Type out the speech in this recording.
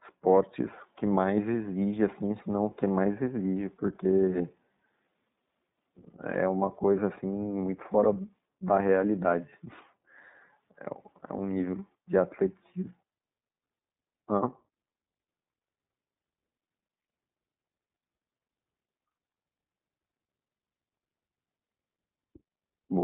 esportes que mais exige assim, se não o que mais exige, porque é uma coisa assim muito fora da realidade. É um nível de atletismo. Ah,